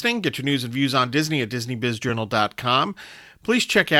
listening. Get your news and views on Disney at DisneyBizJournal.com. Please check